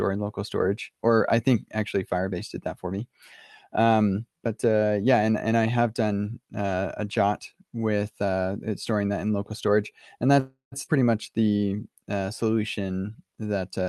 store in local storage, or I think actually Firebase did that for me. Um, but uh, yeah, and, and I have done uh, a Jot with uh, storing that in local storage. And that's pretty much the uh, solution that uh,